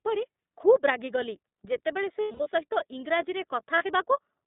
ଉପରେ ଖୁବ୍ ରାଗିଗଲି ଯେତେବେଳେ ସେ ମୋ ସହିତ ଇଂରାଜୀରେ କଥା ହେବାକୁ